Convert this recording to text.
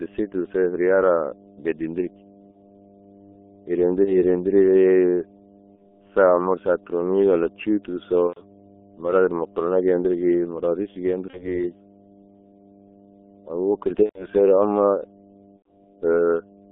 disii tigisoo hiriyeraa bêdindirig. Hiryendirii hiriyendirii ree sa mur saa turonii walla cûu tigisoo marad ru mukuruna geendirigii marad rîs geendirigii. Agu wôkur te tigisoore ammaa